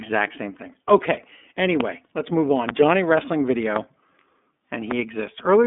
exact same thing. Okay. Anyway, let's move on. Johnny wrestling video, and he exists. Earlier